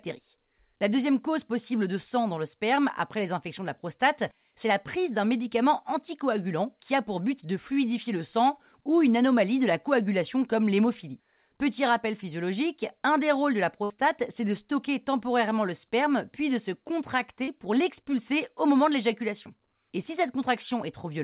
bactéries. La deuxième cause possible de sang dans le sperme, après les infections de la prostate, c'est la prise d'un médicament anticoagulant qui a pour but de fluidifier le sang ou une anomalie de la coagulation comme l'hémophilie. Petit rappel physiologique, un des rôles de la prostate, c'est de stocker temporairement le sperme, puis de se contracter pour l'expulser au moment de l'éjaculation. Et si cette contraction est trop